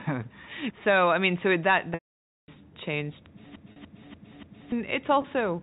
so, I mean, so that has changed certainly. mean, it's also